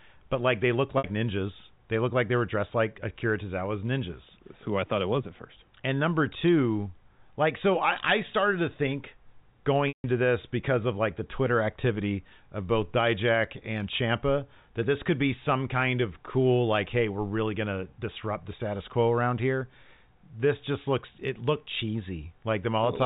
but like they look like ninjas. They look like they were dressed like Akira Tozawa's ninjas. That's who I thought it was at first. And number two, like, so I, I started to think going into this because of like the Twitter activity of both Dijak and Ciampa that this could be some kind of cool, like, hey, we're really going to disrupt the status quo around here. This just looks, it looked cheesy. Like the Molotov